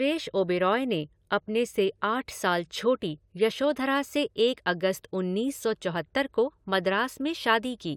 सुरेश ओबेरॉय ने अपने से आठ साल छोटी यशोधरा से एक अगस्त उन्नीस सौ चौहत्तर को मद्रास में शादी की।